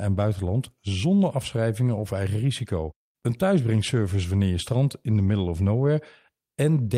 en buitenland zonder afschrijvingen of eigen risico. Een thuisbrengservice wanneer je strandt in the middle of nowhere en